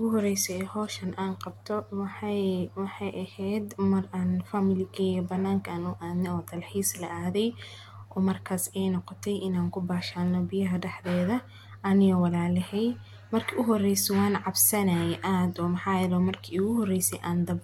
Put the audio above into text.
horeyse howshan aan qabto wahay, maxay ehed mar an family an banaka aan u adne oo dalxisa laadey, oo markay ay nogotay in an kubashalno beya daxdeda, ani iyo walalahey, marki uxoreyse wan cabsanaye aad oo maxa yele wa marki iguhoreyse aan